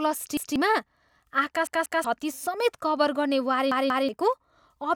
plus टिभीमा आकस्मिक क्षति समेत कभर गर्ने वारेन्टी भएको